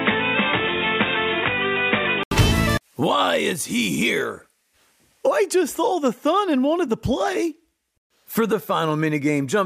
Why is he here? Oh, I just saw the sun and wanted to play. For the final minigame, jump